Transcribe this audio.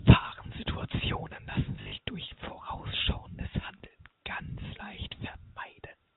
Gefahrensituationen lassen sich durch vorausschauendes Handeln ganz leicht vermeiden.